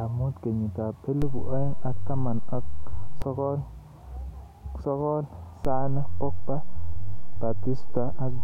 ab mut kenyit ab elipu aeng ak taman ak sokol, Sane, Pogba, Batistuta,